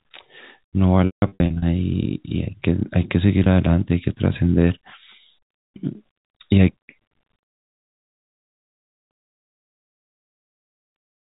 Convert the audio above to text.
no vale la pena y, y hay que, hay que seguir adelante, hay que trascender y hay-